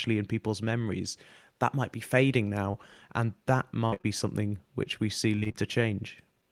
actually in people's memories, that might be fading now, and that might be something which we see lead to change.